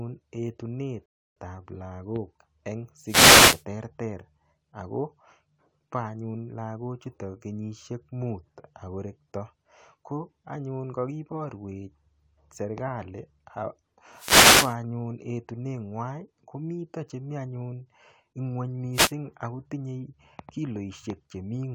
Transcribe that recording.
etunetab lagok. Eng sigik cheterter ago bo anyun lagochito kenyisiek mut ak korekto. Ko anyun kakibaruech sergali, kobo anyun etuneng'wai. Komito chemi anyun ingweny mising ago tinyei kiloosiek che mi